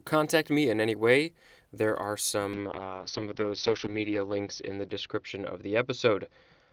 contact me in any way, there are some, uh, some of those social media links in the description of the episode.